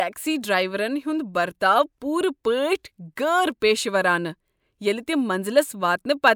taxi ڈرٛایورن ہنٛد برتاو چھ پوٗرٕ پٲٹھۍ غٲر پیشورانہٕ ییٚلہ تم منزلس واتنہٕ